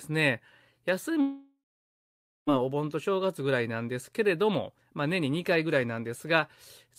すね、休みまあお盆と正月ぐらいなんですけれども、まあ年に2回ぐらいなんですが、